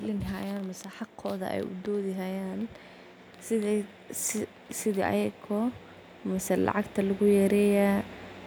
qaylinahayan mise xaqodhi ayy udodhihayan sidhii ayako mise lacaqta lakuyareya